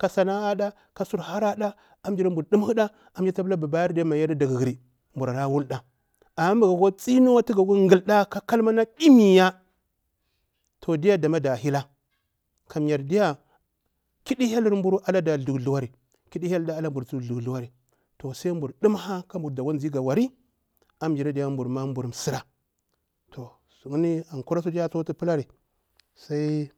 ka sana'a ɗa ka sur hara ɗa ambula mbur ɗimhe ɗa, ambula da pila maya yaru ka bubayaru dak dhari mburu ra wul ƙa, amma ma gakwa tsinuwa ga kwa pillada kalma na dakuwa to diya dama da hila kamyar diya chiɗi hyelun mburu thuthuwari sai mbur ɗimha mzi ga wari amshara mbur to msira yinni am kura sutu ya tsuktu pilari.